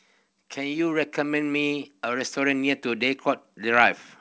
can you recommend me a restaurant near to Draycott Drive